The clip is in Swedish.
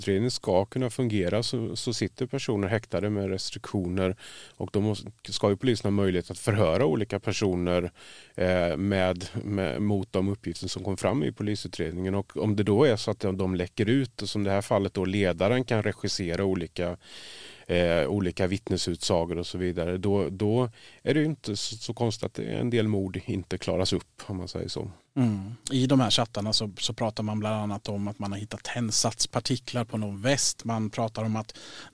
ska kunna fungera så, så sitter personer häktade med restriktioner och då måste, ska ju polisen ha möjlighet att förhöra olika personer eh, med, med, mot de uppgifter som kom fram i polisutredningen. Och om det då är så att de läcker ut och som det här fallet då ledaren kan regissera olika eh, olika vittnesutsagor och så vidare. Då, då är det inte så, så, konstigt att en del mord inte klaras upp om man säger så. Mm. I de här chattarna så, så, pratar man bland annat om att man har hittat tändsatspartiklar på någon väst. Man pratar om att